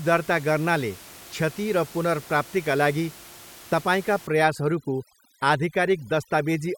दर्ता गर्नाले क्षति र पुनर्प्राप्तिका लागि तपाईँका प्रयासहरूको आधिकारिक दस्तावेजी